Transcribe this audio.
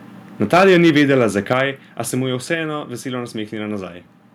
Natalija ni vedela, zakaj, a se mu je vseeno veselo nasmehnila nazaj.